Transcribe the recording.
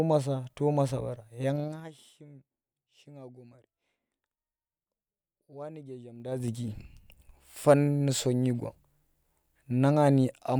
to maasa baara yang nga shim gomari wa nuke shamda zuki fan nu sonyi gwang na nga ni abuu